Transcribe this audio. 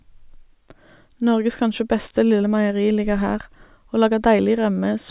Norges kanskje beste lille meieri ligger her, og lager deilig rømme,